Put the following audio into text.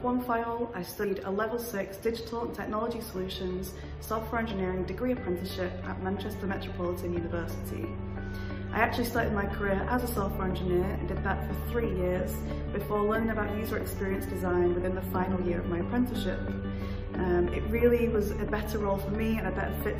OneFile, I studied a Level 6 Digital and Technology Solutions Software Engineering degree apprenticeship at Manchester Metropolitan University. I actually started my career as a software engineer and did that for three years before learning about user experience design within the final year of my apprenticeship. Um, it really was a better role for me and a better fit